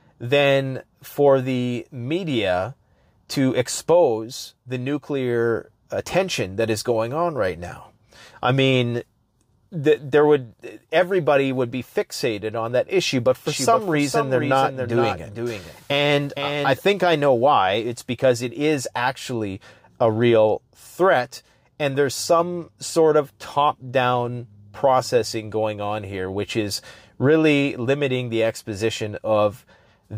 than for the media to expose the nuclear attention uh, tension that is going on right now? I mean, that there would everybody would be fixated on that issue but for some reason they're not doing it and i think i know why it's because it is actually a real threat and there's some sort of top down processing going on here which is really limiting the exposition of